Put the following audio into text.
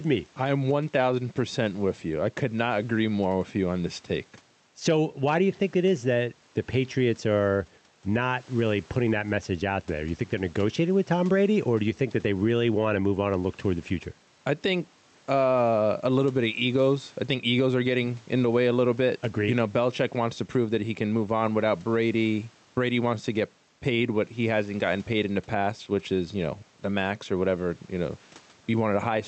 me? I am 1,000% with you. I could not agree more with you on this take. So, why do you think it is that the Patriots are not really putting that message out there? You think they're negotiating with Tom Brady, or do you think that they really want to move on and look toward the future? I think uh, a little bit of egos. I think egos are getting in the way a little bit. Agreed. You know, Belichick wants to prove that he can move on without Brady. Brady wants to get paid what he hasn't gotten paid in the past, which is you know the max or whatever you know, be one of the highest